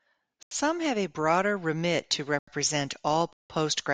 Some have a broader remit to represent all postgraduates,